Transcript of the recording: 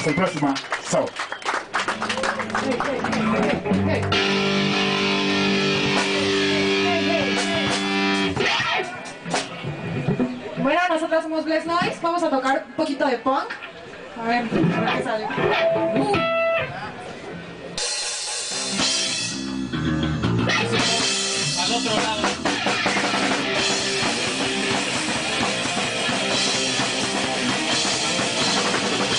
hasta la próxima. Chao. Bueno, nosotros somos Bless Noise, vamos a tocar un poquito de punk. A ver, a ver qué sale. al otro lado.